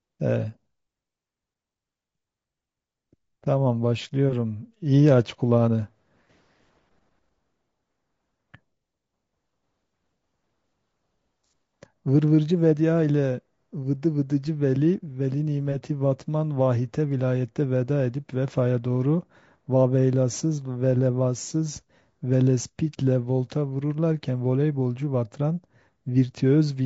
Ee, tamam başlıyorum. İyi aç kulağını. Vırvırcı Vedia ile Vıdı Vıdıcı Veli, Veli Nimeti Vatman Vahite vilayette veda edip vefaya doğru Vaveylasız ve Levassız Velespitle volta vururlarken voleybolcu Vatran, virtüöz